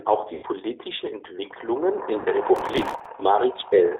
auch die politischen Entwicklungen in der Republik Marij El.